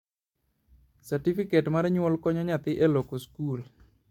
serifiket mar nyuol konyo nyathi e loko skul